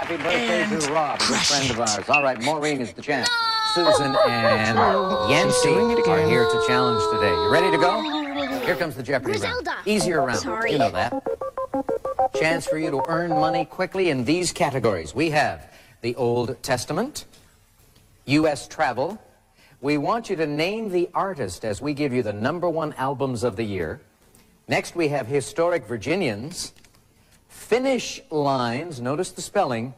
birthday to Rob, friend of ours. All right, Maureen is the champ. Susan oh, and Yancy are here to challenge today. You ready to go? Here comes the Jeopardy Griselda. round. Easier round. Sorry. You know that. Chance for you to earn money quickly in these categories. We have the Old Testament, U.S. travel. We want you to name the artist as we give you the number one albums of the year. Next, we have Historic Virginians, Finish Lines, notice the spelling,